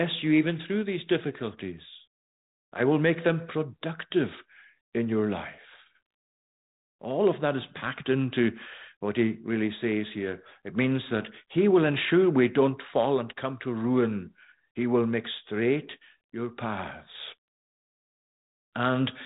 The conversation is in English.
bless you even through these difficulties. I will make them productive in your life. All of that is packed into what he really says here. It means that he will ensure we don't fall and come to ruin. He will make straight your paths. And